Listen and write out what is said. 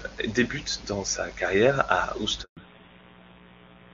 débute dans sa carrière à Houston.